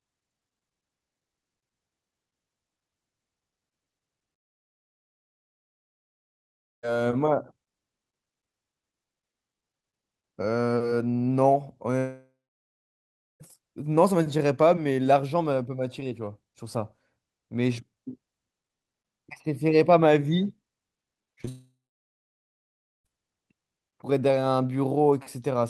euh, moi, euh, non. Honnêtement, fait, non, ça m'attirerait pas, mais l'argent m'a- peut m'attirer, tu vois, sur ça. Mais je sacrifierais pas ma vie. Je pour être derrière un bureau, etc.